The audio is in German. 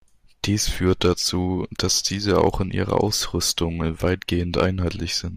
Dies führt dazu, dass diese auch in ihrer Ausrüstung weitgehend einheitlich